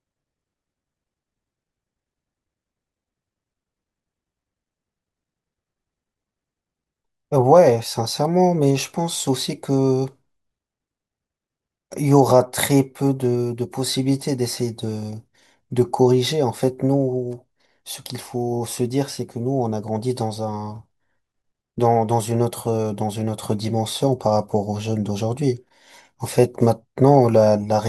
Ouais, sincèrement, mais je pense aussi que il y aura très peu de, de possibilités d'essayer de, de corriger. En fait, nous, ce qu'il faut se dire, c'est que nous, on a grandi dans un, dans, dans une autre, dans une autre dimension par rapport aux jeunes d'aujourd'hui. En fait, maintenant, la, la